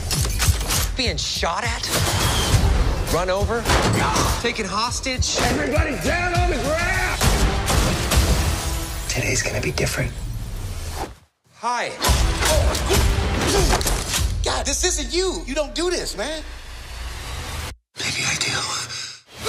Being shot at? Run over? Ah. Taken hostage? Everybody down on the ground! Today's gonna be different. Hi. God, this isn't you. You don't do this, man. Maybe I do.